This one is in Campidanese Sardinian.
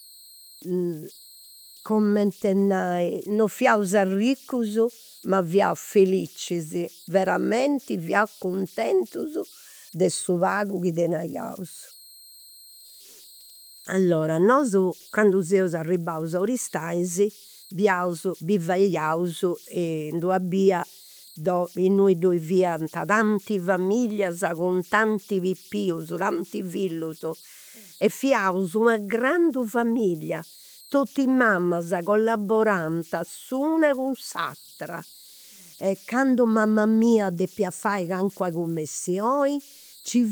cument'e nai, non fiaus arricus ma fiaus felicis, veramenti fiaus cuntentus de su pagu chi tenaiaus. Allora, nosu, candu seus arribaus a Aristanis biaus bivaiaus in d'una bia do innui ddoi fiant tanti familias cun tantis, tanti fillus. E fiaus una grandu familia, totus i' mamas collaborant s'una cun s'atera. Candu mama mia depiat fai calincuna cumissioni nci